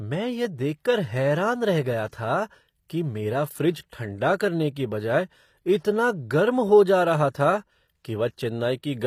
मैं यह देख कर हैरान रह गया था कि मेरा फ़्रिज ठंडा करने की बजाय इतना गर्म हो जा रहा था कि वह चेन्नई की